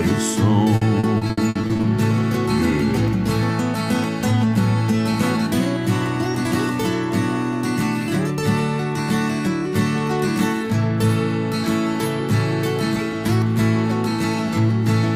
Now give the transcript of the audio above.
saddest song.